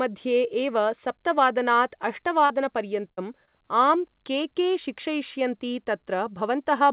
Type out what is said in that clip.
मध्ये एव सप्तवादनात् अष्टवादनपर्यन्तम् आं के के शिक्षयिष्यन्ति तत्र भवन्तः